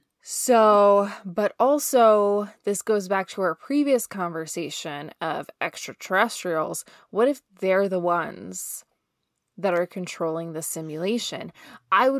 So, but also, this goes back to our previous conversation of extraterrestrials. What if they're the ones that are controlling the simulation. I would